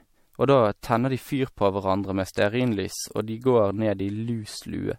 Og da tenner de fyr på hverandre med stearinlys, og de går ned i lus lue.